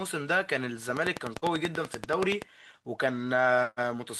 الموسم ده كان الزمالك كان قوي جدا في الدوري وكان آه،